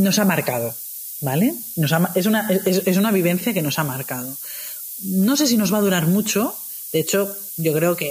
nos ha marcado, ¿vale? es, una, vivencia que nos ha marcado. No sé si nos va a durar mucho, de hecho, yo creo que